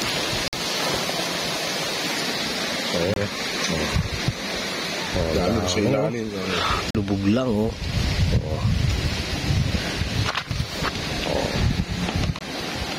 Ayan. Dalog sa ilalim. Lubog lang oh. Oh.